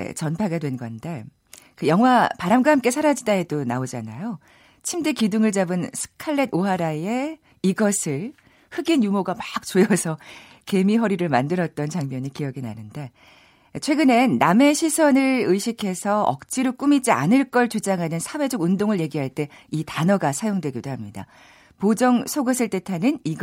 전파가 된 건데 그 영화 바람과 함께 사라지다에도 나오잖아요. 침대 기둥을 잡은 스칼렛 오하라의 이것을 흑인 유모가 막 조여서 개미 허리를 만들었던 장면이 기억이 나는데 최근엔 남의 시선을 의식해서 억지로 꾸미지 않을 걸 주장하는 사회적 운동을 얘기할 때 이 단어가 사용되기도 합니다. 보정 속옷을 뜻하는